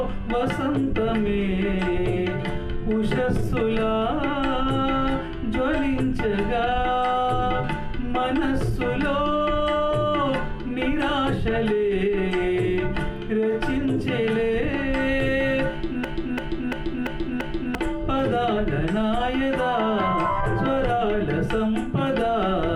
వసంతమే ఉషస్సులా జ్వలించగా